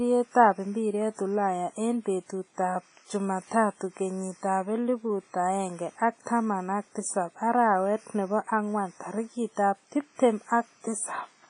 urereyet ap mpiret Ulaya eng betut ab cheemataatu kenyit ab elput aeng ak taman ak tisat arawet nebo angwan tarikit ab tiptem ak tisab